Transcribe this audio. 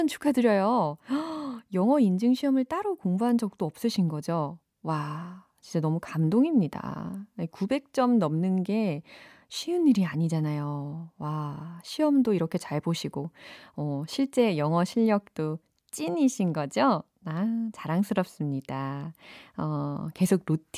축하드려요. 영어 인증 시험을 따로 공부한 적도 없으신 거죠? 와, 진짜 너무 감동입니다. 900점 넘는 게 쉬운 일이 아니잖아요. 와, 시험도 이렇게 잘 보시고, 어, 실제 영어 실력도 찐이신 거죠? 아, 자랑스럽습니다. 어, 계속